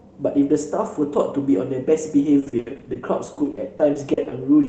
but if the staff were taught to be on their best behaviour the crowds could at times get unruly